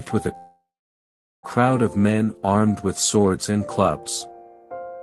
with a crowd of men armed with swords and clubs.